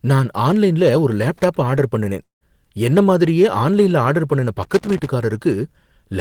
நான் ஆன்லைன்ல ஒரு லேப்டாப் ஆர்டர் பண்ணுனேன், என்ன மாதிரியே ஆன்லைன்ல ஆர்டர் பண்ணுன பக்கத்து வீட்டுக்காரருக்கு